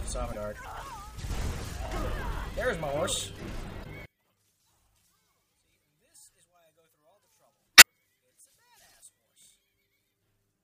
left Sovngarde. There's my horse. See, this is why I go through all the trouble. It's a badass horse.